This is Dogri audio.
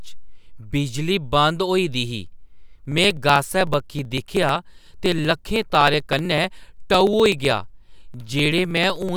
च बिजली बंद होई दी ही, में गासै बक्खी दिक्खेआ ते लक्खें तारें कन्नै टऊ होई गेआ जेह्ड़े में हून